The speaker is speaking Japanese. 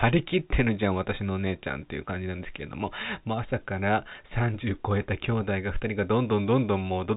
張り切ってるじゃん、私のお姉ちゃんっていう感じなんですけれども、まあ朝から30超えた兄弟が2人がどんどんどんどんもう、ド